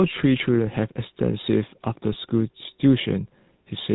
three children have extensive after school tuition he said